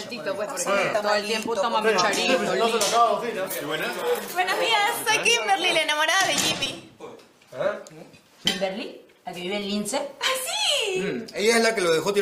altito, pues, porque todo el tiempo toma buenas? Buenos días, soy Kimberly, la enamorada de Jimmy. ¿Eh? ¿Kimberly? ¿La que vive en Lince? ¡Ah, sí! Mm, ella es la que lo dejó